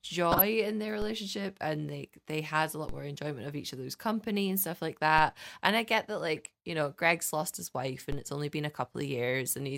joy in their relationship and they they had a lot more enjoyment of each other's company and stuff like that and i get that like you know greg's lost his wife and it's only been a couple of years and he's